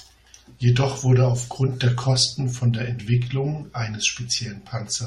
Jedoch wurde aufgrund der Kosten von der Entwicklung eines speziellen Panzers